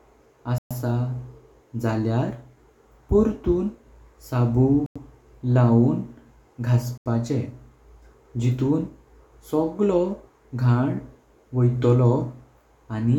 आसा। जाल्यार परतून साबू लाऊन घसपाचे जितून सगलो घण वोइतलो आणि